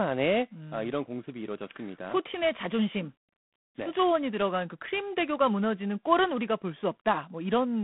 만에 음. 아, 이런 공습이 이루어졌습니다. 푸틴의 자존심. 네. 수조원이 들어간 그 크림 대교가 무너지는 꼴은 우리가 볼 수 없다. 뭐 이런